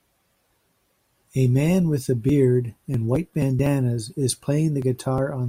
A man with a beard and white bandannas is playing the guitar on